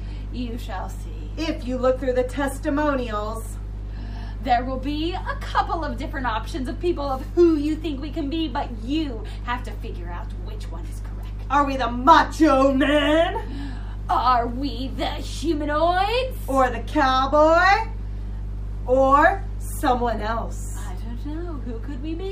You shall see. If you look through the testimonials, there will be a couple of different options of people of who you think we can be, but you have to figure out which one is correct. Are we the macho man? Are we the humanoids? Or the cowboy? or someone else. I don't know. Who could we